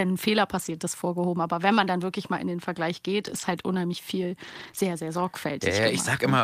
ein Fehler passiert, das vorgehoben. Aber wenn man dann wirklich mal in den Vergleich geht, ist halt unheimlich viel sehr, sehr sorgfältig. Ja, gemacht, ich sag ne? immer,